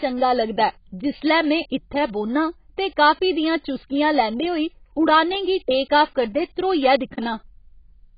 चंगा लगदा ऐ जिसलै में इत्थै बौह्न्नां ते कॉफी दियां चुस्कियां लैंदे होई उड़ानें गी टेक ऑफ करदे ध्रोइयै दिक्खनां।